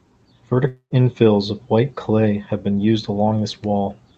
Vertical infills of white clay have been used along this wall.